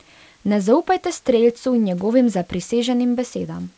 Ne zaupajte strelcu in njegovim zapriseženim besedam.